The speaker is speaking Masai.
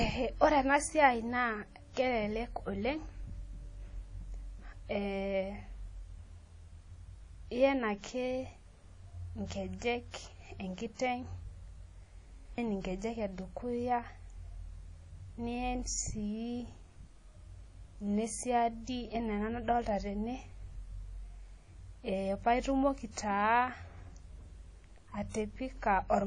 Ore enasia na kelelek oleng ebiyenvake nkejek enkiteng nien nkejek edukuya nien sii nesiadi ana ena nadolta tena paitumoki atipika